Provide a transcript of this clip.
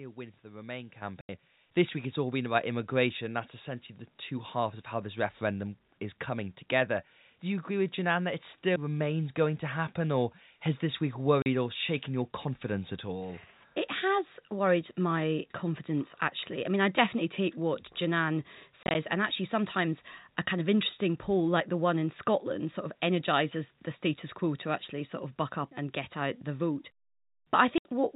win for the Remain campaign. This week, it's all been about immigration. That's essentially the two halves of how this referendum is coming together. Do you agree with Janan that it still remains going to happen, or has this week worried or shaken your confidence at all? It has worried my confidence, actually. I mean, I definitely take what Janan says, and actually, sometimes a kind of interesting poll like the one in Scotland sort of energises the status quo to actually sort of buck up and get out the vote. But I think what